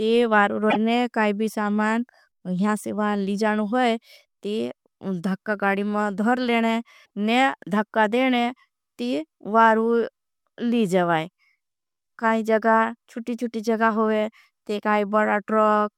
ते वारू रोहे ने काई भी सामान यहां से वारू। ली जानू होई ते धक्का गाड़ी मां धर लेने ने धक्का देने ते वारू। ली जावाई काई जगा छुटी छुटी जगा होई ते काई बड़ा ट्रोक